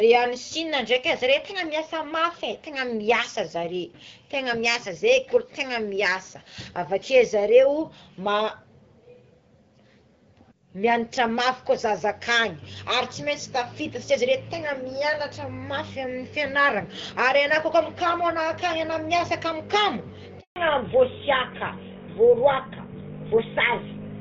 agny Sina dreky é zare tegna miasa mafy é tegna miasa zareo tegna miasa zay tegna miasa avakeo zareo ma- mianatra mafy ko zaza akagny tsy maintsy tafita satry zare tegna mianatra mafy amign'ny fianarana ary ana koa kamokamo ana akagny ana miasa kamokamo tegna voasika voaroaka voasazy.